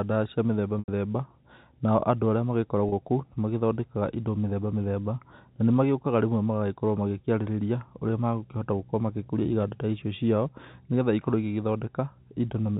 iganda cia mĩthemba mĩthemba, nao andũ arĩa magĩkoragwo kuo, nĩmagĩthondekaga indo mĩthemba mĩthemba na nimagĩũkaga rĩmwe magagĩkorwo magĩkĩarĩrĩria ũrĩa magũkĩhota gũkorwo magĩkũria iganda ta icio ciao, nigetha ikorwo igĩgĩthondeka indo na